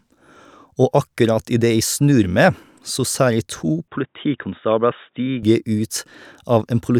Og akkurat idet jeg snur meg, så ser jeg to politikonstabler stige ut av en